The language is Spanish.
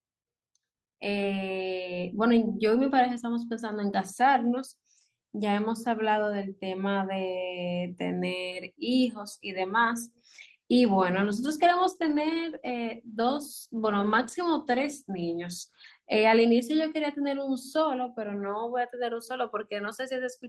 Eh, bueno, yo y mi pareja estamos pensando en casarnos. Ya hemos hablado del tema de tener hijos y demás. Y bueno, nosotros queremos tener eh, dos, bueno, máximo tres niños. Eh, al inicio yo quería tener un solo, pero no voy a tener un solo porque no sé si has